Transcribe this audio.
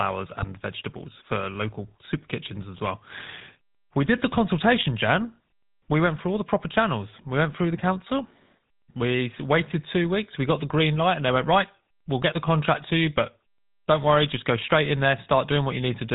flowers and vegetables for local super kitchens as well. We did the consultation, Jan. We went through all the proper channels. We went through the council. We waited two weeks. We got the green light, and they went right. We'll get the contract to you, but don't worry. Just go straight in there, start doing what you need to do,